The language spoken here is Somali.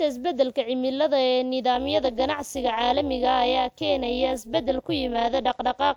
isbeddelka cimilada ee nidaamyada ganacsiga caalamiga ah ayaa keenaya isbeddel ku yimaada dhaqdhaqaaqa